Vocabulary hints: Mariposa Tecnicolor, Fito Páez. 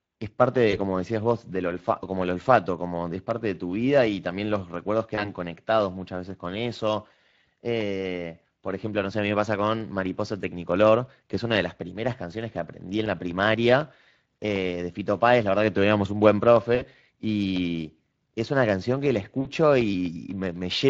Es parte de, como decías vos, del olfa- como el olfato, como es parte de tu vida y también los recuerdos quedan conectados muchas veces con eso. Eh, por ejemplo, no sé, a mí me pasa con Mariposa Tecnicolor, que es una de las primeras canciones que aprendí en la primaria eh, de Fito Páez. La verdad que tuvimos un buen profe y es una canción que la escucho y, y me, me lleva